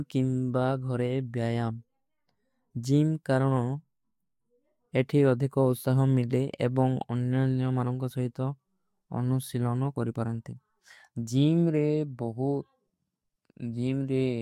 କିଂବା ଘରେ ବ୍ଯାଯାମ ଜୀମ କାରଣ ଏଠୀ ଅଧିକା ଉସ୍ତାହମ। ମିଲେ ଏବଂଗ ଅନ୍ଯାଲ୍ଯମାରଂଗ ସହୀତ ଅନୁଶିଲାନ କରୀ ପରଂତେ। ଜୀମ ରେ